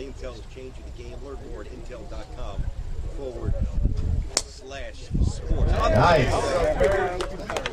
Intel's change of the game. Learn more at intel.com forward slash sports. Nice.